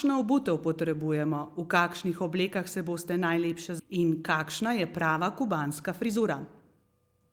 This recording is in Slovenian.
obutev potrebujemo, v kakšnih oblekah se boste najlepše in kakšna je prava kubanska frizura?